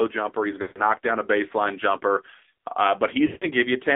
jumper. He's going knock down a baseline jumper. Uh, but he's to give you 10